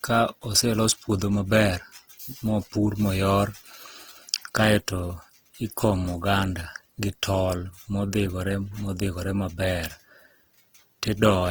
ka oselos puodho maber mopur moyor kaeto ikomo oganda gi tol modhigore modhigore maber, tidoye